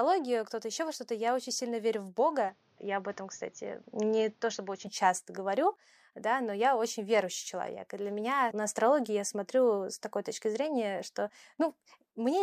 астрологию, кто-то еще во что-то. Я очень сильно верю в Бога. Я об этом, кстати, не то чтобы очень часто говорю, да, но я очень верующий человек. И для меня на астрологию я смотрю с такой точки зрения, что, ну, мне